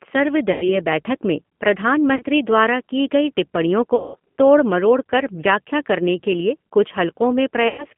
सर्व दलीय बैठक में प्रधान मंत्री द्वारा की गई टिप्पणियों तोड़ मरोड़ कर व्याख्या करने के लिए कुछ हलक़ों में प्रयास